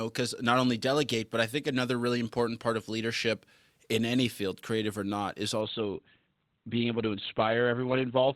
note, because not only delegate, but I think another really important part of leadership in any field, creative or not, is also being able to inspire everyone involved